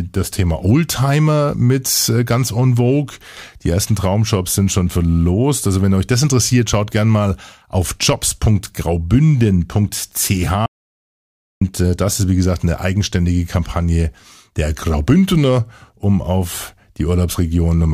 das Thema Oldtimer mit äh, ganz on vogue. Die ersten Traumjobs sind schon verlost. Also wenn euch das interessiert, schaut gern mal auf jobs.graubünden.ch. Und äh, das ist, wie gesagt, eine eigenständige Kampagne der Graubündener, um auf die Urlaubsregion Nummer